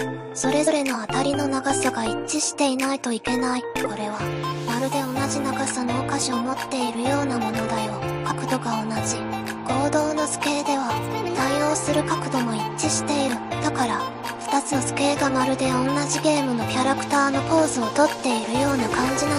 それぞれの当たりの長さが一致していないといけない。これは、まるで同じ長さのお菓子を持っているようなものだよ。角度が同じ。合同のスケーでは、対応する角度も一ししていだから2つのスケがまるで同じゲームのキャラクターのポーズをとっているような感じな